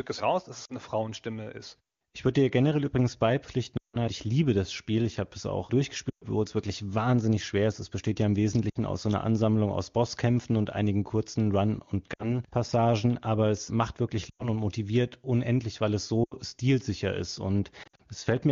Stückes raus, dass es eine Frauenstimme ist. Ich würde dir generell übrigens beipflichten, Gunnar. Ich liebe das Spiel. Ich habe es auch durchgespielt, obwohl es wirklich wahnsinnig schwer ist. Es besteht ja im Wesentlichen aus so einer Ansammlung aus Bosskämpfen und einigen kurzen Run- und Gun-Passagen. Aber es macht wirklich und motiviert unendlich, weil es so stilsicher ist. Und es fällt